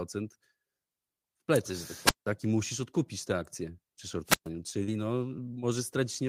500% w plecy, że tak powiem, tak? I musisz odkupić te akcje przy shortowaniu, czyli no może stracić